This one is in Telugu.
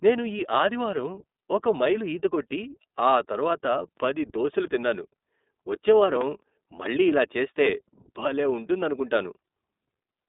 నేను ఈ ఆదివారం ఒక మైలు ఈత కొట్టి, ఆ తర్వాత పది దోసెలు తిన్నాను. వచ్చే వారం మళ్ళీ ఇలా చేస్తే భలే ఉంటుందనుకుంటాను.